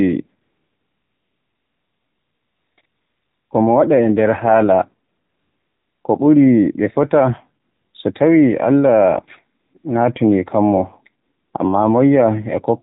ko mo waɗa e nder haala. Ko ɓuri ɓe fota, so tawii Alla naatani kammu, amma moƴƴa e